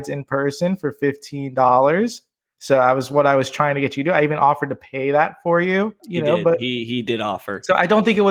in person for fifteen dollars. So I was what I was trying to get you to do. I even offered to pay that for you. You he know, did. but he he did offer. So I don't think it was